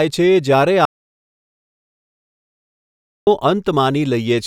છે, જ્યારે અંત માની લઈએ